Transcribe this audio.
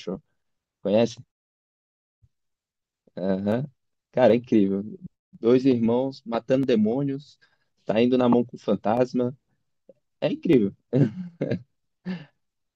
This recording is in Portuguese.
conhece? Aham. Cara, é incrível. Dois irmãos matando demônios, saindo na mão com fantasma. É incrível.